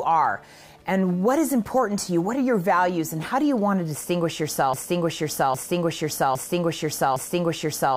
are and what is important to you, what are your values, and how do you want to distinguish yourself new